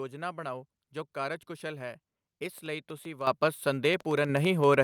ਯੋਜਨਾ ਬਣਾਓ ਜੋ ਕਾਰਜਕੁਸ਼ਲ ਹੈ, ਇਸ ਲਈ ਤੁਸੀਂ ਵਾਪਸ ਸੰਦੇਹਪੂਰਨ ਨਹੀਂ ਹੋ ਰਹੇ